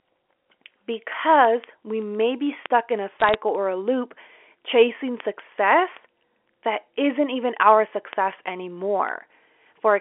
Because we may be stuck in a cycle or a loop chasing success that isn't even our success anymore for